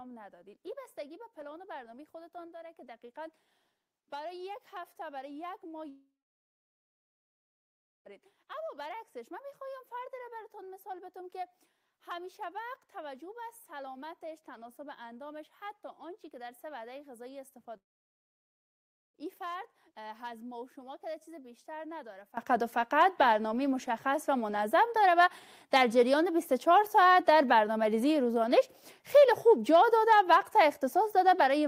ندادید. این بستگی به پلان و برنامه خودتان داره که دقیقا برای یک هفته برای یک ماه دارید اما برعکسش من میخوایم فرد را براتون مثال بتم که همیشه وقت توجه به سلامتش تناسب اندامش حتی آنچه که در سه وعده غذایی استفاده این فرد ما و شما که چیز بیشتر نداره فقط و فقط برنامه مشخص و منظم داره و در جریان 24 ساعت در برنامه ریزی روزانش خیلی خوب جا داده وقت اختصاص داده برای